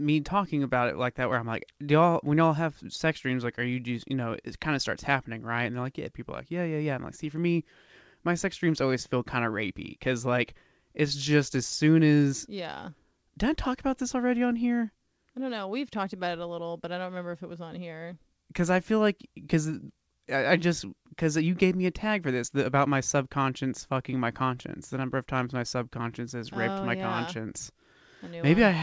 me talking about it like that, where I'm like, do y'all, when y'all have sex dreams, like, are you just, you know, it kind of starts happening, right? And they're like, yeah, people are like, yeah, yeah, yeah. I'm like, see, for me, my sex dreams always feel kind of rapey because, like, it's just as soon as. Yeah. Did I talk about this already on here? I don't know. We've talked about it a little, but I don't remember if it was on here. Because I feel like, because I, I just, because you gave me a tag for this the, about my subconscious fucking my conscience. The number of times my subconscious has raped oh, my yeah. conscience. Maybe one. I